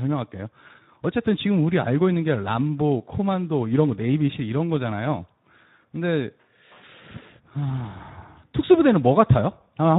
설명할게요. 어쨌든 지금 우리 알고 있는 게 람보, 코만도 이런 거, 네이비실 이런 거잖아요. 근데 하... 특수부대는 뭐 같아요? 아,